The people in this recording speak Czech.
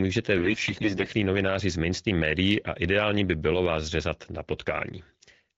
můžete vy všichni zdechlí novináři z mainstream médií a ideální by bylo vás řezat na potkání.